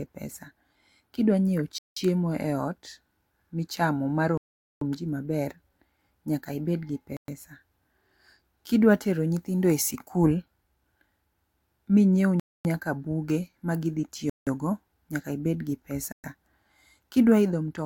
pesa. kidwa nyiewo chiemo e ot michamo marom ji maber nyaka ibed gi pesa , kidwa tero nyithindo e sikul minyiew nyaka buge magidhi tiyo go nyaka ibed gi pesa, kidwa idho mtoka